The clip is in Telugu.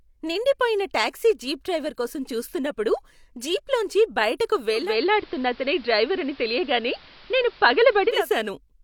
నిండిపోయిన టాక్సీ జీప్ డ్రైవర్ కోసం చూస్తున్నప్పుడు, జీప్లోంచి బయటకు వేళ్ళాడుతున్నతనే డ్రైవర్ అని తెలియగానే నేను పగలబడి నవ్వేసాను.